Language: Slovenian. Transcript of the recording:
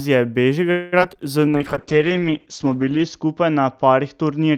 Bežigrad, z nekaterimi smo bili skupaj na parih turnirjih.